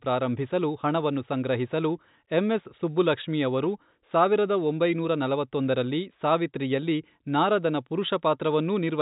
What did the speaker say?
ಪ್ರಾರಂಭಿಸಲು ಹಣವನ್ನು ಸಂಗ್ರಹಿಸಲು, ಎಮ್ ಎಸ್ ಸುಬ್ಬುಲಕ್ಷ್ಮಿ ಅವರು ಸಾವಿರದ ಒಂಬೈನೂರ ನಲವತ್ತೊಂದರಲ್ಲಿ ಸಾವಿತ್ರಿಯಲ್ಲಿ ನಾರದನ ಪುರುಷ ಪಾತ್ರವನ್ನೂ